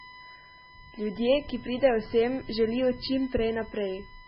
Ljudje, ki pridejo sem, želijo čim prej naprej.